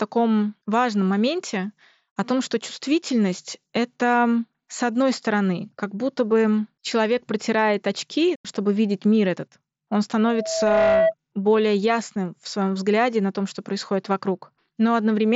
таком важном моменте о том, что чувствительность — это, с одной стороны, как будто бы человек протирает очки, чтобы видеть мир этот. Он становится более ясным в своем взгляде на том, что происходит вокруг. Но одновременно